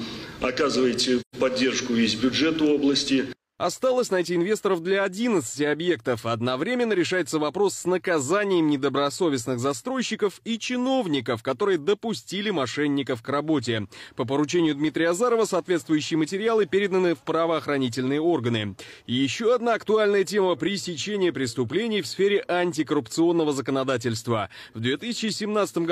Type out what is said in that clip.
оказываете поддержку из бюджета области. Осталось найти инвесторов для 11 объектов. Одновременно решается вопрос с наказанием недобросовестных застройщиков и чиновников, которые допустили мошенников к работе. По поручению Дмитрия Азарова соответствующие материалы переданы в правоохранительные органы. еще одна актуальная тема – пресечение преступлений в сфере антикоррупционного законодательства. В 2017